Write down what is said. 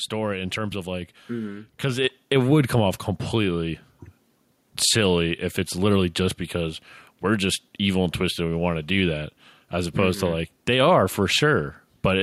story in terms of like because mm-hmm. it it would come off completely silly if it's literally just because we're just evil and twisted and we want to do that as opposed mm-hmm. to like they are for sure but